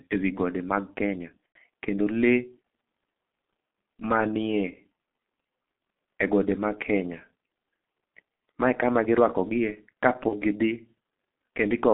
e gode mag Kenya, kendo lee manie e gode mag Kenya. mae e kama irwakogie kapok gidhi kendo ikowgi